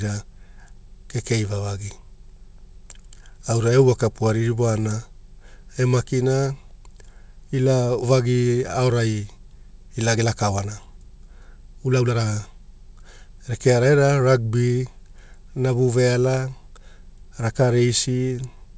keikei vavagi aurai wa vokapu aririwana e makina ila vovagi aorai ila gelakaoana ulaulara reketa era rugbi, navuveala, raka reisi,